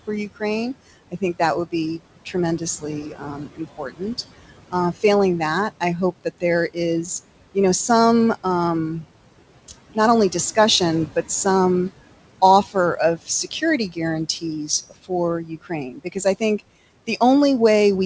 for Ukraine. I think that would be tremendously um, important. Uh, failing that, I hope that there is, you know, some um, not only discussion but some offer of security guarantees for Ukraine, because I think the only way we